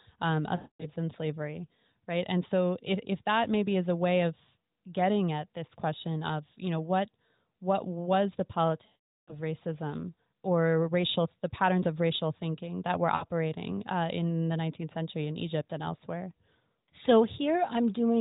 um, of slaves and slavery right and so if, if that maybe is a way of getting at this question of you know what what was the politics racism or racial the patterns of racial thinking that were operating uh, in the 19th century in egypt and elsewhere so here I'm doing